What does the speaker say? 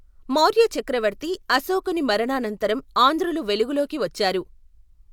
మౌర్య చక్రవర్తి అశోకుని మరణానంతరం ఆంధ్రులు వెలుగులోకి వచ్చారు.